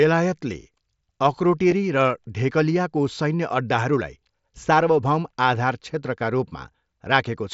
बेलायतले अक्रोटिरी र ढेकलियाको सैन्य अड्डाहरूलाई सार्वभौम आधार क्षेत्रका रूपमा राखेको